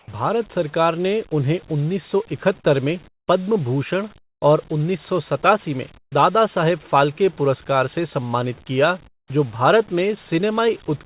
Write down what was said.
भारत सरकार ने उन्हें उन्नीस सौ इकहत्तर में पद्म भूषण और उन्नीस सौ सत्तासी में दादा साहब फाल्के पुरस्कार से सम्मानित किया, जो भारत में सिनेमाई